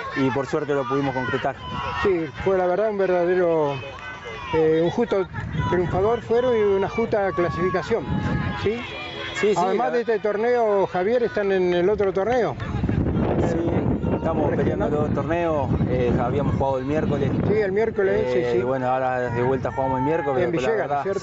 y por suerte lo pudimos concretar. Sí, fue la verdad un verdadero, eh, un justo triunfador fueron y una justa clasificación, ¿sí? Sí, Además de este torneo, Javier, están en el otro torneo. Sí. Estamos peleando los dos torneos, eh, habíamos jugado el miércoles. Sí, el miércoles, sí, eh, sí. Bueno, ahora de vuelta jugamos el miércoles. En Villegas,